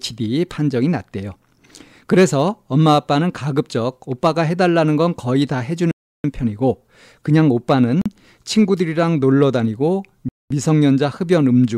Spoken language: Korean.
판정이 났대요. 그래서 엄마 아빠는 가급적 오빠가 해달라는 건 거의 다 해주는 편이고 그냥 오빠는 친구들이랑 놀러 다니고 미성년자 흡연 음주